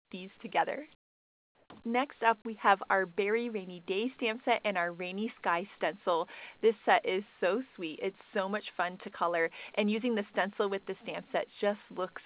these together. Next up, we have our Berry Rainy Day stamp set and our Rainy Sky stencil. This set is so sweet. It's so much fun to color, and using the stencil with the stamp set just looks